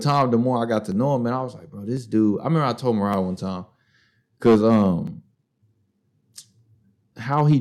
time, the more I got to know him, and I was like, bro, this dude. I remember I told Mariah one time, cause um, how he